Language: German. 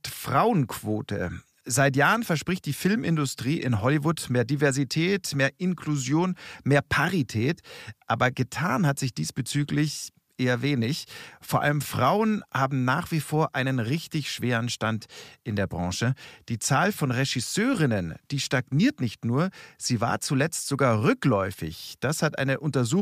Frauenquote. Seit Jahren verspricht die Filmindustrie in Hollywood mehr Diversität, mehr Inklusion, mehr Parität. Aber getan hat sich diesbezüglich eher wenig. Vor allem Frauen haben nach wie vor einen richtig schweren Stand in der Branche. Die Zahl von Regisseurinnen, die stagniert nicht nur, sie war zuletzt sogar rückläufig. Das hat eine Untersuchung